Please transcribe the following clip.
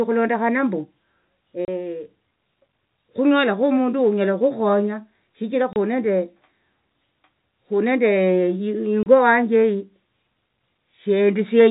okhulondokhana mbu khunyolakho omundu unyala okhukhonya shichira khuli nende ingo wanje eyi endi